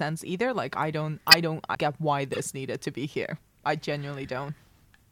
sense either like i don't i don't i get why this needed to be here i genuinely don't